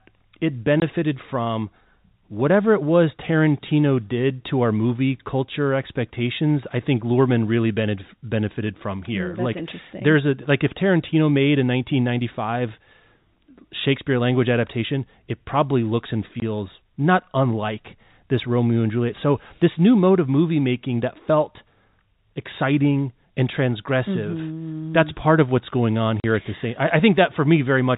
it benefited from whatever it was Tarantino did to our movie culture expectations, I think Luhrmann really benef- benefited from mm, here. Mm, that's like, interesting. There's a like if Tarantino made a 1995 Shakespeare language adaptation, it probably looks and feels not unlike this Romeo and Juliet. So this new mode of movie making that felt exciting and transgressive. Mm-hmm. That's part of what's going on here at the same. I, I, think that for me very much